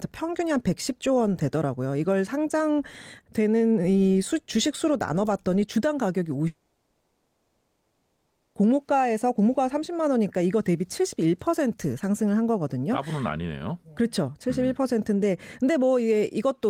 평균이 한 110조 원 되더라고요. 이걸 상장되는 이 수, 주식 수로 나눠봤더니 주당 가격이 52만 공모가에서 공모가 30만 원이니까 이거 대비 71% 상승을 한 거거든요. 까부는 아니네요. 그렇죠. 71%인데 음. 근데 뭐 이게 이것도